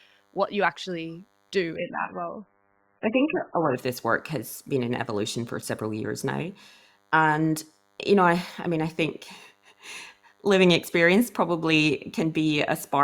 what you actually do in that role. So I think a lot of this work has been in evolution for several years now. And you know, I, I mean I think living experience probably can be a spark